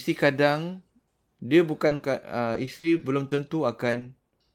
Isteri kadang. Dia bukan. Uh, isteri belum tentu akan.